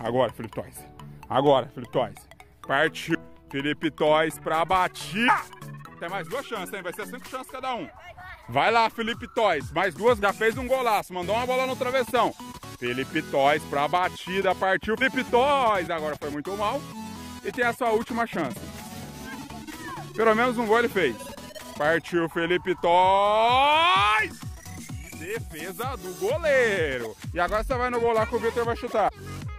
Agora, Felipe Toys. Agora, Felipe Toys. Partiu. Felipe Toys pra batida. Tem mais duas chances, hein? Vai ser cinco chances cada um. Vai lá, Felipe Toys. Mais duas Já fez um golaço. Mandou uma bola no travessão. Felipe Toys pra batida. Partiu Felipe Toys. Agora foi muito mal. E tem a sua última chance. Pelo menos um gol ele fez. Partiu Felipe Toys. Defesa do goleiro. E agora você vai no gol lá que o Vitor vai chutar.